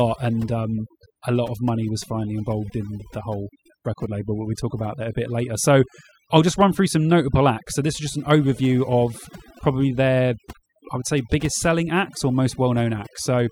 lot, and um, a lot of money was finally involved in the whole record label, but we talk about that a bit later. So I'll just run through some notable acts. So this is just an overview of probably their, I would say, biggest selling acts or most well known acts. So